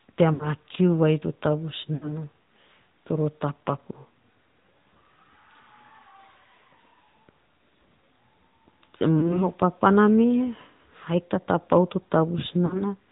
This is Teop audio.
tea maa kiu vai to tavus toro tapaku. Meho papana me. haiki ta tapau to tavus nana